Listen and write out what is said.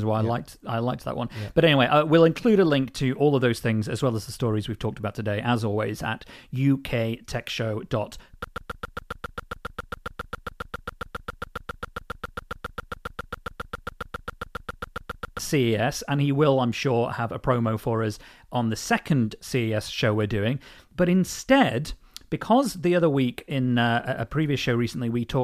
why I yeah. liked I liked that one. Yeah. But anyway, uh, we'll include a link to all of those things as well as the stories we've talked about today, as always, at uktechshow.com. CES, and he will, I'm sure, have a promo for us on the second CES show we're doing. But instead, because the other week in uh, a previous show recently, we talked